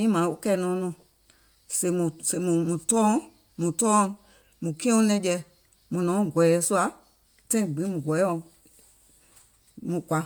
nyìmàŋ kɛ̀ɛ̀nɛuŋ nɔɔ̀ŋ sèè mùŋ sèè mùŋ tɔɔ̀uŋ, mùŋ tɔɔ̀uŋ, mùŋ kiɛ̀uŋ nɛ̀ŋjeɛ̀, mùŋ nɔ̀ɔŋ gɔ̀ɔ̀yɛ̀ sùà, mùŋ nɔ̀ɔŋ gɔ̀ɔ̀yɛ̀ sùà, taìŋ gbiŋ mùŋ gɔɔyɛ̀uŋ,